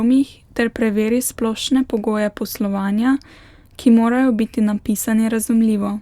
ter preveri splošne pogoje poslovanja, ki morajo biti napisani razumljivo.